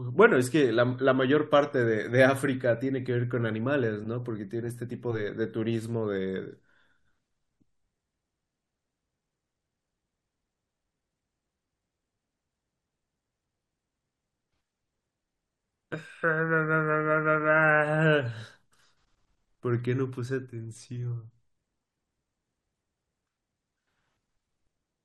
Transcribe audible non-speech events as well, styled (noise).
Bueno, es que la, la mayor parte de, de África tiene que ver con animales, ¿no? Porque tiene este tipo de, de turismo de... (laughs) ¿Por qué no puse atención?